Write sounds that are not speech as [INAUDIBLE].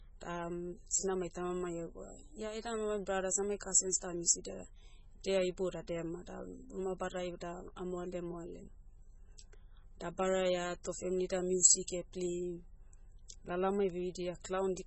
[HESITATION] sinamai tamamai egwa, ia aidan amai bradas amai kasens da amisida, dea ibodia dema da, rumabadai da, ah moale moalem. Dabarai ato femli da music [HESITATION] pleim, lalamai veridia clown